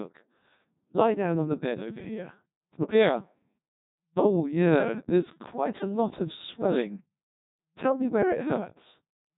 look. Lie down on the bed over here. Up here? Oh, yeah, there's quite a lot of swelling. Tell me where it hurts.